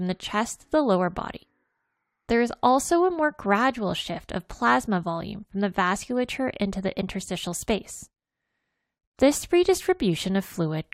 the chest to the lower body. There is also a more gradual shift of plasma volume from the vasculature into the interstitial space. This redistribution of fluid